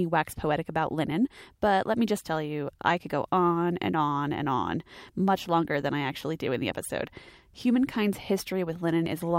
wax poetic about linen, but let me just tell you, I could go on and on and on, much longer than I actually do in the episode. Humankind's history with linen is